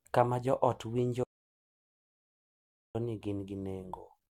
Kama jo ot winjo ni gin gi nengo.